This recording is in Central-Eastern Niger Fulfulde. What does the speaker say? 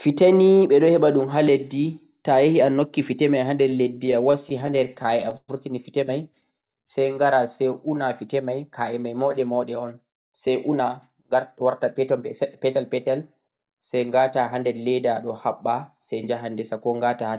Fete koh manda nii ɓeɗun heɓaɗun ha nder leddi koh ha nder ka'e. Ta'a heɓe sai una, sheɗa ndenboo sai kaɓɓa ha leeda